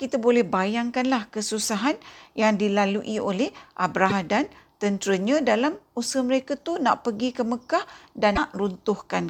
kita boleh bayangkanlah kesusahan yang dilalui oleh Abraha dan tenteranya dalam usaha mereka tu nak pergi ke Mekah dan nak runtuhkan